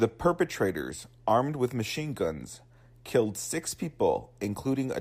perpetrators, armed with machine guns, killed six people including a